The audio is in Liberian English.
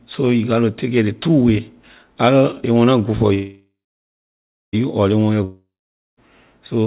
so you gatto take it ley two way either ley one na good for you or ley one here so